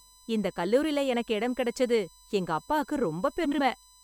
இந்த கல்லூரில எனக்கு இடம் கிடைச்சது எங்க அப்பாக்கு ரொம்ப பெரும.